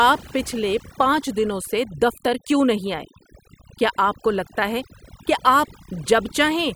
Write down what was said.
آپ پچھلے پانچ دنوں سے دفتر کیوں نہیں آئے؟ کیا آپ کو لگتا ہے کہ آپ جب چاہیں